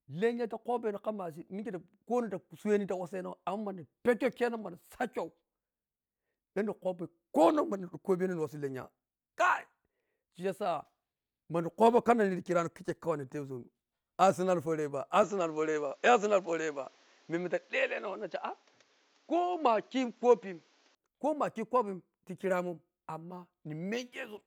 lenya ta kopeno machine mike ta ko non ta suweni tiku seno am mani pekkho kheno mani sakkyou ɗan ni kopou ko non ɗan na kobeno na wassi lenya kai shiyasa mani ko ɓou karnayi kirano kikkei kawai ni tepzun arsenal forever, arsenal sforever, arsenal foreber menme ta veleno nata ah, ko ma khi kopin ko makhi kopin tikiramun amma ni mengezun